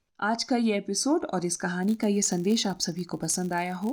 आज का ये एपिसोड और इस कहानी का ये संदेश आप सभी को पसंद आया हो